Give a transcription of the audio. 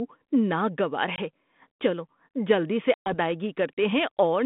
ناگوار ہے۔ چلو جلدی سے ادائیگی کرتے ہیں اور